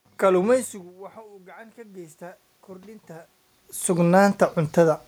Kalluumaysigu waxa uu gacan ka geystaa kordhinta sugnaanta cuntada.